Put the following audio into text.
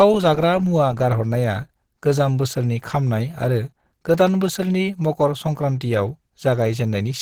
जाग्रा मुआ गारहरनाया गोजाम बोसोरनि खामनाय आरो गोदान बोसोरनि मकर संक्रांतिआव जागाय जेननायनि